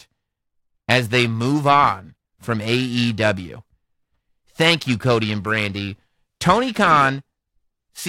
as they move on from AEW. Thank you, Cody and Brandy, Tony Khan,